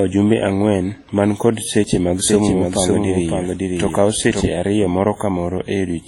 jumbe ang'wen man kod seche mag somo mopang diriyo tokawo seche ariyo moro kamoro ei